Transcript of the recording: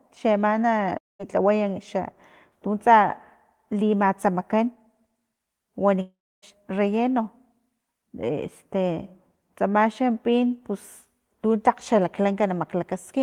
chi ama nali tlawaya xa tutsa limatsamakan wanikan relleno este tsama xampin pus tu tlak xalaklank namaklakaskin.